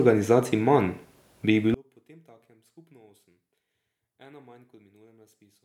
organizacij manj, bi jih bilo potemtakem skupno osem, ena manj kot v minulem razpisu.